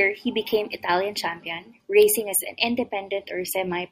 year he became Italian champion, racing as an independent or